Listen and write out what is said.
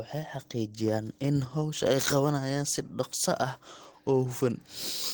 waxay xaqiijinayaan in hawsha ay qabanayaan si dhakhso ah oo hufan.